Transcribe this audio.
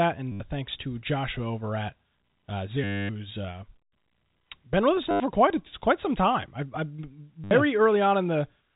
that, and uh, thanks to Joshua over at uh, Xera, who's uh, been with us now for quite quite some time. I, am very yeah. early on in the